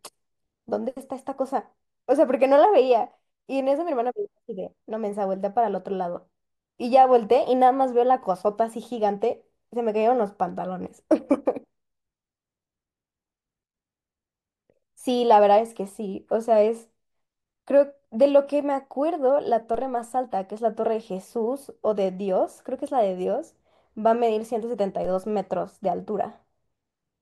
¿dónde está esta cosa? O sea, porque no la veía. Y en eso mi hermana me dijo así de, no mensa, voltea para el otro lado. Y ya volteé y nada más veo la cosota así gigante, se me cayeron los pantalones. Sí, la verdad es que sí, o sea, es Creo, de lo que me acuerdo, la torre más alta, que es la torre de Jesús o de Dios, creo que es la de Dios, va a medir 172 metros de altura.